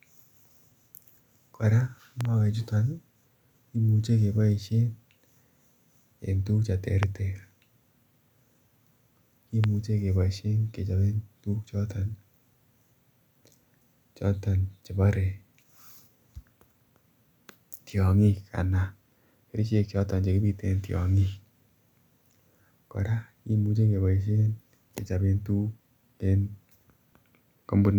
Koraa mawek chuton kimuche keboishen en tuguk che terter kimuche keboishen kechoben tuguk choton chebore chebore tyongik anan kerichek choton che kipiten tyogik, koraa kimuche keboishen kechoben tugug en kompunit